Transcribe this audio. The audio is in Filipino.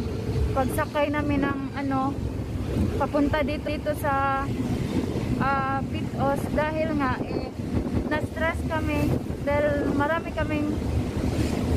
pagsakay namin ng ano papunta dito sa uh, ah, Pitos dahil nga eh, na-stress kami dahil marami kaming